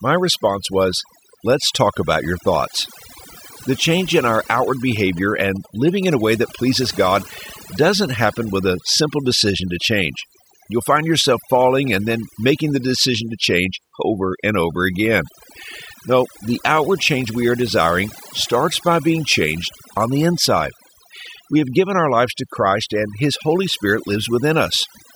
My response was, let's talk about your thoughts. The change in our outward behavior and living in a way that pleases God doesn't happen with a simple decision to change. You'll find yourself falling and then making the decision to change over and over again. No, the outward change we are desiring starts by being changed on the inside. We have given our lives to Christ and His Holy Spirit lives within us